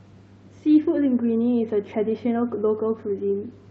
Seafood Linguine is a traditional local cuisine